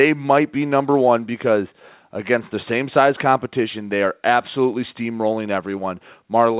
might be number one because against the same size competition, they are absolutely steamrolling everyone. Marlette